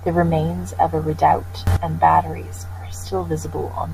The remains of a redoubt and batteries are still visible on